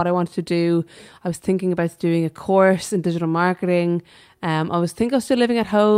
I wanted to do. I was thinking about doing a course in digital marketing. Um, I was think I was still living at home.